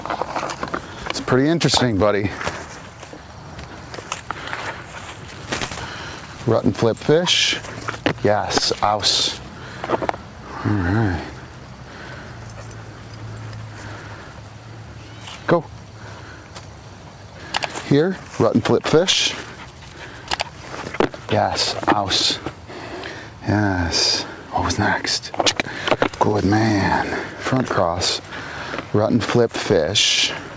It's pretty interesting, buddy. Rut and flip fish. Yes, aus. All right. Go. Here, rut and flip fish. Yes, aus. Yes. What was next? Good man. Front cross. Rut and flip fish.